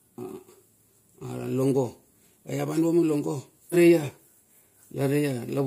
longo. Aia avan vua ma longo lare ia. la